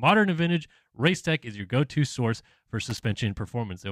modern to vintage, Race Tech is your go to source for suspension performance. They will